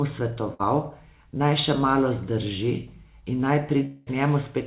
mu svetoval, naj še malo zdrži in naj pride k njemu spet